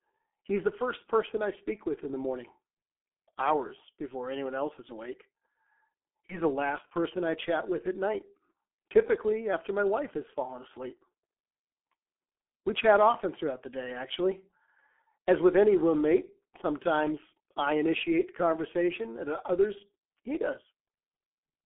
He's the first person I speak with in the morning hours before anyone else is awake. He's the last person I chat with at night, typically after my wife has fallen asleep. We chat often throughout the day, actually. As with any roommate, sometimes I initiate the conversation, and at others, he does.